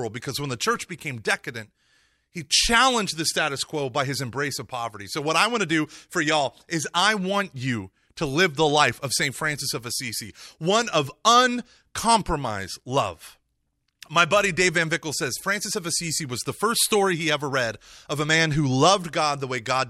because when the church became decadent, he challenged the status quo by his embrace of poverty. So, what I want to do for y'all is I want you to live the life of St. Francis of Assisi, one of uncompromised love. My buddy Dave Van Vickle says Francis of Assisi was the first story he ever read of a man who loved God the way God